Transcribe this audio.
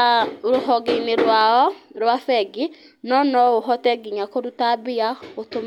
rũhonge-inĩ rwao rwa bengi, no noũhote nginya kũruta mbia, gũtũma